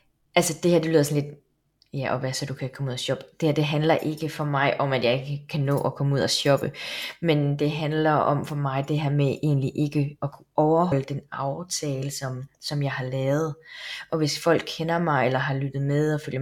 altså det her, det lyder sådan lidt, ja og hvad så du kan komme ud og shoppe. Det her, det handler ikke for mig om, at jeg ikke kan nå at komme ud og shoppe. Men det handler om for mig det her med egentlig ikke at kunne overholde den aftale, som, som jeg har lavet. Og hvis folk kender mig, eller har lyttet med og følger